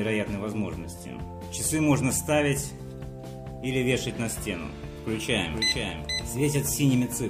невероятные возможности. Часы можно ставить или вешать на стену. Включаем. Светят синими